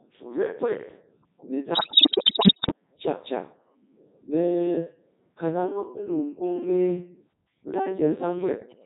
ku ret pwet. Ku ni ta a pee tun cak cak. Ɓe kat ɗang mop ɗi nung kung ni, b'e ɗaa kyel sang pwet